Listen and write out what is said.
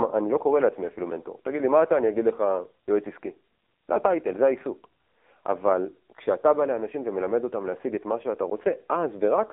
אני לא קורא לעצמי אפילו מנטור. תגיד לי, מה אתה? אני אגיד לך, יועץ עסקי. זה הטייטל, זה העיסוק. אבל כשאתה בא לאנשים ומלמד אותם להשיג את מה שאתה רוצה, אז ורק